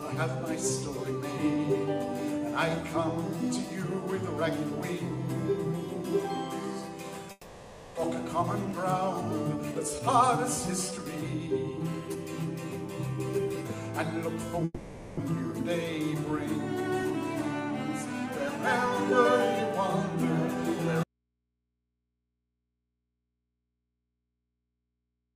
I have my story made, and I come to you with a ragged wings. walk a common ground that's hard as history and look for new day brings. Wherever you wander,